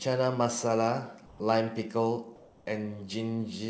Chana Masala Lime Pickle and